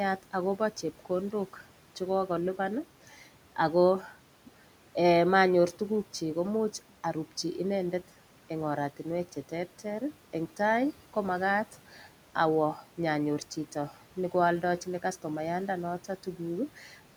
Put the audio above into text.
akobo chepkondok chekokolipan ako manyor tuguk chi komuch arupchi inendet eng' oratinwek cheterter eng' tai komakat awo nyanyor chito nekooldojini kastomayanda noto tuguk